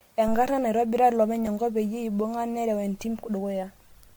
Enkarana naitobira ilopeny enkop peyie ibung'a nereu entiim dukuya